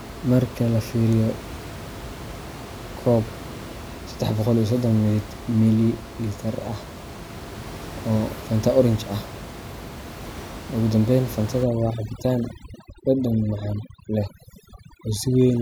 Marka la fiiriyo koob sedex boqol iyo sodon mililitar ah oo Fanta Orange ah, Ugu dambayn, Fantada waa cabitaan dhadhan macaan leh oo si weyn